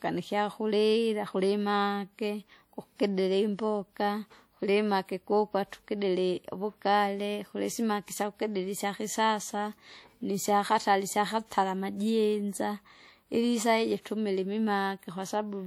nkyakurira kulimake, kukidili imboka, kulimake kukwa tukidili uvugare kulisimaki isyakukidira isyakisasa, nisyakatari isyakatara amajinza. Ilisaiji tumila imimake kwasabu